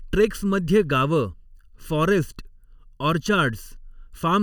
ट्रेक्समध्ये गावं, forest, orchards,